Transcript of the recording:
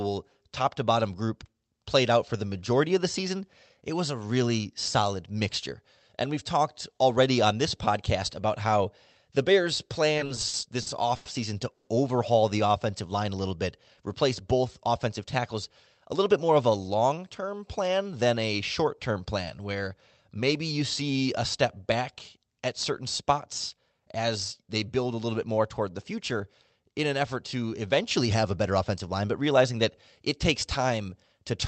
top to bottom group played out for the majority of the season, it was a really solid mixture. And we've talked already on this podcast about how the Bears plans this offseason to overhaul the offensive line a little bit, replace both offensive tackles a little bit more of a long term plan than a short term plan, where maybe you see a step back at certain spots as they build a little bit more toward the future in an effort to eventually have a better offensive line, but realizing that it takes time to